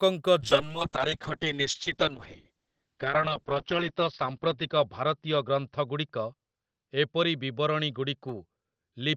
ଅଶୋକଙ୍କ ଜନ୍ମ ତାରିଖଟି ନିଶ୍ଚିତ ନୁହେଁ, କାରଣ ପ୍ରଚଳିତ ସାମ୍ପ୍ରତିକ ଭାରତୀୟ ଗ୍ରନ୍ଥଗୁଡ଼ିକ ଏପରି ବିବରଣୀଗୁଡ଼ିକୁ